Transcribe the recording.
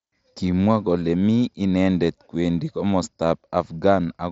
Kimwa kole mi inendet kwendi kimosta ab Afghan